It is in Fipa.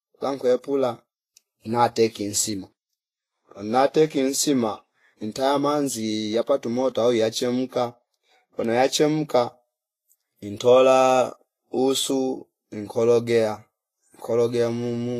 lankuepula nateki insima nateki insima ntaya manzi yapatu mota au yachemka kono yachemka intola usu nkologea kologea muumu